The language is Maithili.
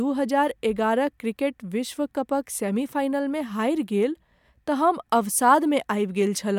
दू हजार एगारह क्रिकेट विश्व कपक सेमीफाइनलमे हारि गेल तँ हम अवसादमे आबि गेल छलहुँ।